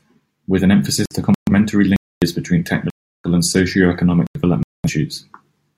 With an emphasis to complementary linkages between technological and socio-economic development issues.